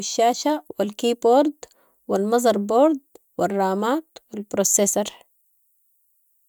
الشاشة و ال keyboard و ال motherboard و الرامات و البروسسر.